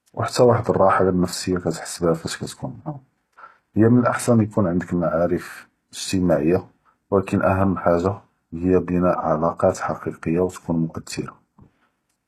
וחתה וחד אלרחה אלנפסיה כאתחס פיהא פאש כאתכון מעהם. היא מן אלאחסן יכון ענדכ מעארף אצ’ת’אעיה, ולאכן אהם חאגה היא בנאא עלאקאת ח’קיקיה ותיכון